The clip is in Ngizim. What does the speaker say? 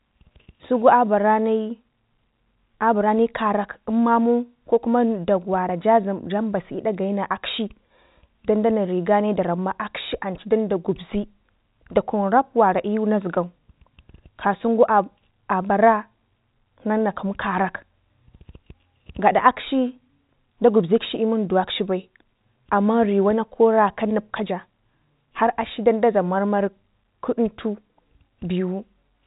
sugu abarani karak ko mamau dakwara jan ba su l'dak gayi na akshi dan danai riganai daramma akshi ancu dan da gubzi dakun rab wara iyu nazga u kasɘngu abara nan na gɘmmu karak kada akshi da zubzikshi l'munduwakshibai amma ri wana ko rakan nebkɘja har akshi danda dlam marmari kɘ intu biwu.